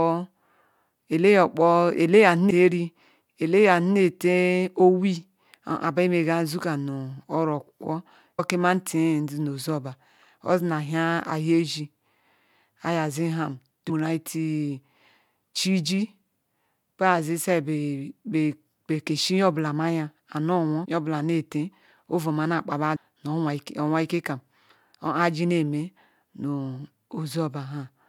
ya zi nete ire ile ya zi nete iwe oah bia nregami zekam nu oro okwukwo ke ireh zi nu ozu oba ozi nu ahi ahia ezi ayuaye zi ham dumana tiu chiji a zi bea kaei nye obala maya nowoo nye obula my tey ovu oma na kpa bedu nu ohea ike kam oha aji ni me nu ozu oba ham